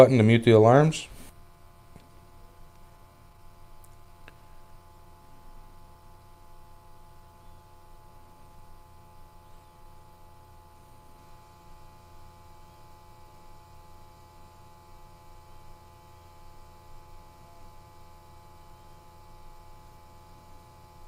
button to mute the alarms.